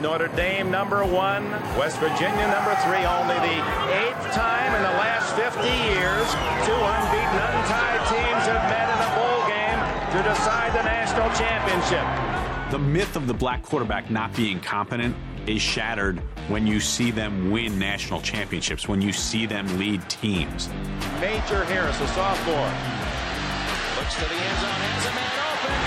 Notre Dame number one, West Virginia number three, only the eighth time in the last 50 years two unbeaten, untied teams have met in a bowl game to decide the national championship. The myth of the black quarterback not being competent is shattered when you see them win national championships, when you see them lead teams. Major Harris, a sophomore, Looks to the end zone, has